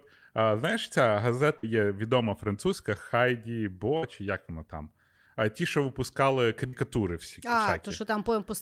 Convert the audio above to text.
а, знаєш, ця газета є відома французька, Хайді Бо, чи як вона там? А ті, що випускали карикатури всі. А, то що там потім